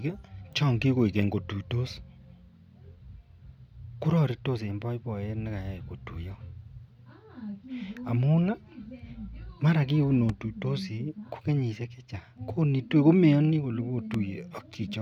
Chan kibau wubkotuiyos koraritis en baibaiyet nekayaibkotuyo amun kin otuiyosi kokenyishek chechang komeyani Kole kotuiye notuiye ak chichiton